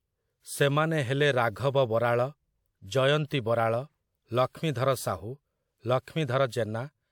ସେମାନେ ହେଲେ ରାଘବ ବରାଳ, ଜୟନ୍ତୀ ବରାଳ, ଲକ୍ଷ୍ମୀଧର ସାହୁ, ଲକ୍ଷ୍ମୀଧର ଜେନା